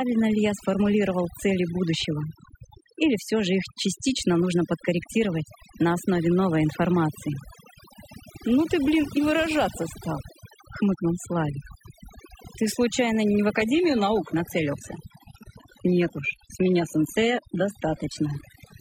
Правильно ли я сформулировал цели будущего? Или все же их частично нужно подкорректировать на основе новой информации? «Ну ты, блин, и выражаться стал», — хмыкнул Славик. «Ты случайно не в Академию наук нацелился?» «Нет уж, с меня сенсея достаточно».